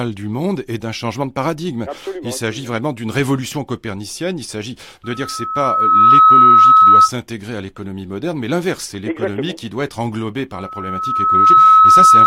du monde et d'un changement de paradigme. il s'agit vraiment d'une révolution copernicienne. Il s'agit de dire que c'est pas euh, l'écologie qui doit s'intégrer à l'économie moderne, mais l'inverse. C'est l'économie qui doit être englobée par la problématique écologique. Et ça, c'est un